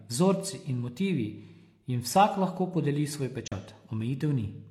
vzorci in motivi jim vsak lahko podeli svoj pečat, omejitev ni.